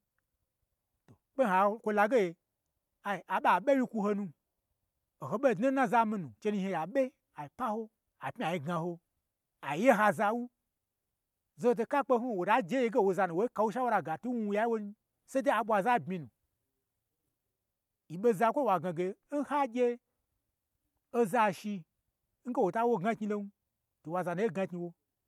to kpein ha kwo la ge ai, a ɓe a ɓe wyi kwu ho nu, o ho ɓo dna n naza mii nu, che nu zhni ai ɓe a kpma ho, apmyi ai gnaho, a ye ha zawu, zaho to laa kpe hnu, wota je ye ge owo zanu wo ka wo shaura ga twu n wnu wnu ya n woin, sai dei a ɓwa za n bmyi nu, yi ɓei n zakwoi wa gnage, n hagye oza shin ge wota wo gnaknyi lo, to owa za nu ye gna knyi wo,